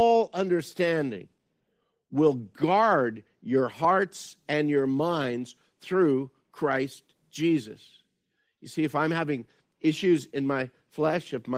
understanding will guard your hearts and your minds through Christ Jesus. You see, if I'm having issues in my flesh, if my